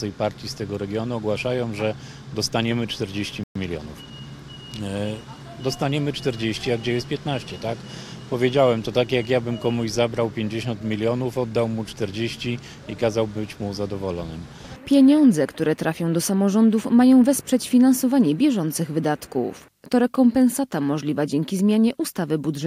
partii z tego regionu ogłaszają, że dostaniemy 40 milionów. Dostaniemy 40, a gdzie jest 15, tak? Powiedziałem, to tak jak ja bym komuś zabrał 50 milionów, oddał mu 40 i kazał być mu zadowolonym. Pieniądze, które trafią do samorządów, mają wesprzeć finansowanie bieżących wydatków. To rekompensata możliwa dzięki zmianie ustawy